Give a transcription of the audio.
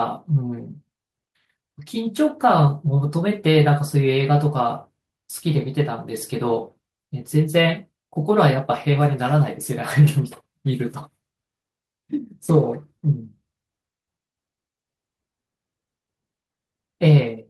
か、うん、緊張感を求めて、なんかそういう映画とか好きで見てたんですけど、ね全然心はやっぱ平和にならないですよね、ああいうの見見ると。そう、うん、ええ、